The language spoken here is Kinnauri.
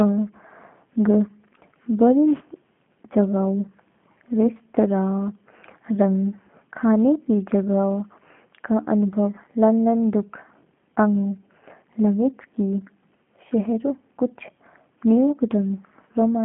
अ, ग बोदी जगाऊ रेस्तरां रंग खाने की जगहों का अनुभव लानलान दूक। आंगू लागेच कि शहरों कुछ न्यूंग रंग